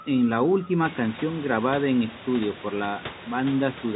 en la última canción grabada en estudio por la banda